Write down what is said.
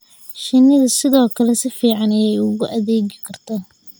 shinnida sidoo kale si fiican ayey ugu adeegi kartaa